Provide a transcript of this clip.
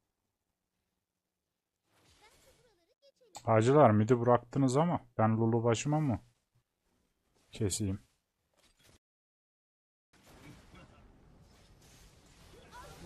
Hacılar midi bıraktınız ama ben lulu başıma mı keseyim?